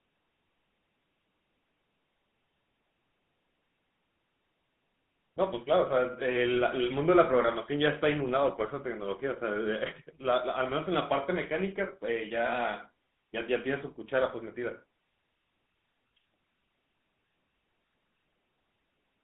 No, pues claro, o sea, el, el mundo de la programación ya está inundado por esa tecnología, o sea, eh, la- la- al menos en la parte mecánica, eh, ya, ya, ya tiene su cuchara pues metida.